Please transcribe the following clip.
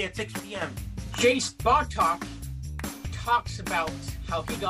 at 6 p.m. Jayce Bartok talks about how he got